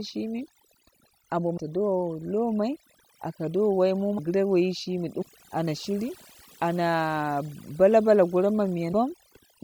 kishimi ambo mi ato do lomai aka do wai mu mi gire woiji shimi ɗumoi ana shiri, ana balabala goro mamyen bam